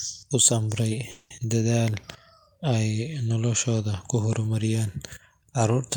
u samray dadaal ay noloshooda ku horumarinayaan. Carruurtan